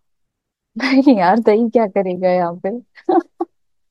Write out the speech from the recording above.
नहीं यार दही क्या करेगा यहाँ पे